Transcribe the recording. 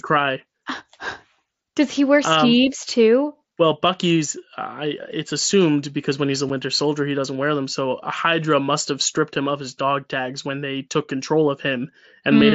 cry does he wear um, steve's too well, Bucky's, I, it's assumed because when he's a Winter Soldier, he doesn't wear them. So a Hydra must have stripped him of his dog tags when they took control of him and mm. made